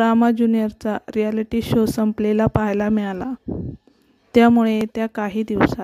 drama ज्युनियरचा reality show संपलेला पाहायला मिळाला त्यामुळे येत्या काही दिवसात